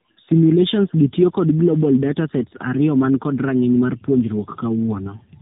Simulations gi tiyoo kod global datasets ariyo man kod rang'iny mar puonjruok kawuono.